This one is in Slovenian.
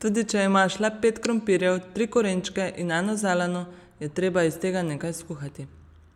Tudi če imaš le pet krompirjev, tri korenčke in eno zeleno, je treba iz tega nekaj skuhati.